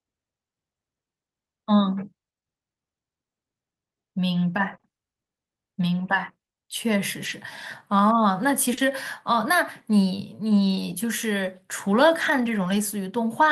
嗯。明白，明白，确实是。哦，那其实，哦，那你你就是除了看这种类似于动画